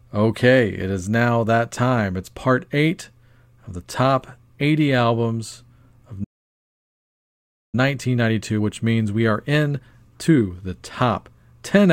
Okay, it is now that time. It's part 8 of the top 80 albums of 1992, which means we are in to the top 10